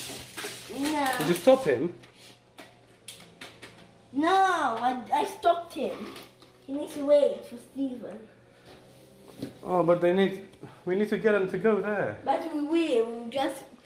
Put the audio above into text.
No. Did you stop him? No, I, I stopped him. He needs to wait for Stephen. Oh, but they need. We need to get them to go there. But we will just